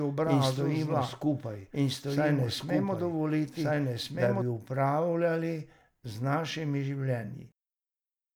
obrazu zla in stojimo skupaj, saj ne smemo dovoliti, da bi upravljali z našimi življenji!